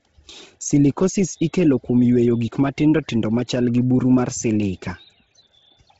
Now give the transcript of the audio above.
Silicosis ikelo kuom yweyo gik matindo tindo ma chal gi buru mar silica.